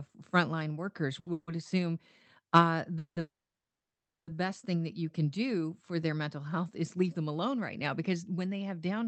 frontline workers would assume uh, the best thing that you can do for their mental health is leave them alone right now because when they have